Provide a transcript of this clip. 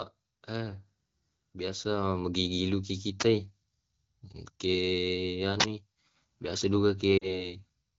a biasa magigi lukite ke ani biasa duga ke,